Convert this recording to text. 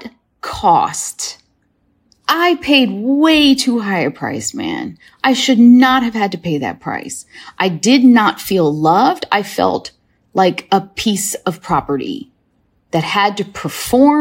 cost? I paid way too high a price, man. I should not have had to pay that price. I did not feel loved. I felt like a piece of property that had to perform,